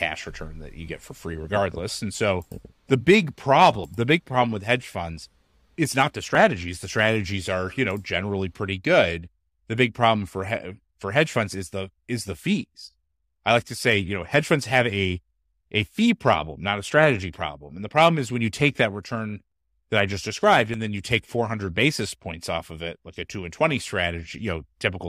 cash return that you get for free regardless and so the big problem the big problem with hedge funds it's not the strategies the strategies are you know generally pretty good the big problem for he- for hedge funds is the is the fees. I like to say, you know, hedge funds have a a fee problem, not a strategy problem. And the problem is when you take that return that I just described, and then you take 400 basis points off of it, like a two and 20 strategy, you know, typical